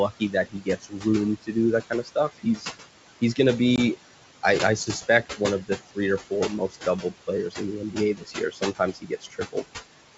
lucky that he gets room to do that kind of stuff. He's he's going to be I, I suspect one of the three or four most doubled players in the NBA this year. Sometimes he gets tripled.